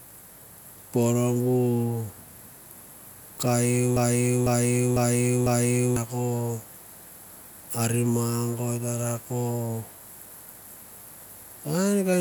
pore bu ka kain kain